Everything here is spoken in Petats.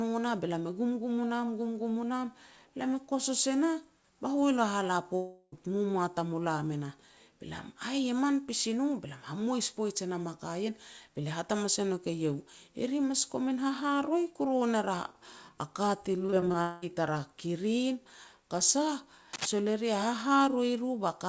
no nah be lam e gumgum u nam, gumgum u nam, lam koso e nah ba hula a hala poupout momoa tamulam e nah. Be lam, "Aih e man pasi no." Be lam hamois poij e nam a ka ien be lia hat hamas e nouk eiau, "Eri ma kumin haharoi kuru ner a ka ti lu e ma ri tar a kirin, ka sah, sol eri haharoi ru ba ka